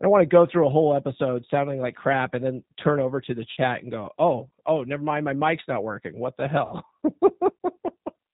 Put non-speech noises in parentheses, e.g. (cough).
I don't want to go through a whole episode sounding like crap and then turn over to the chat and go, oh, oh, never mind, my mic's not working. What the hell? (laughs)